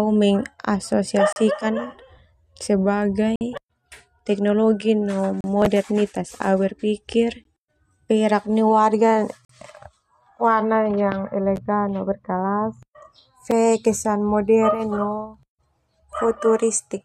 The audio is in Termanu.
au mengasosiasikan sebagai teknologi no modernitas. Au berpikir perak warna yang elegan no berkelas fe kesan modern no futuristik.